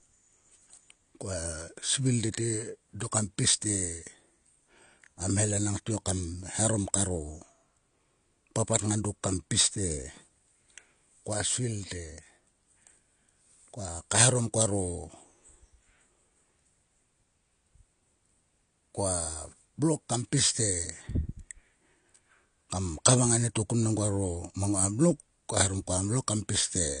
koa svil tete dok kam pis te. a mhel enang tiok kam eharom karo papat nga dok kam pis te. Koa svil te koa kaelharom koaro. koa blok kam pis te kam kavang anieto kun mnam koaro koa blok kam pis te.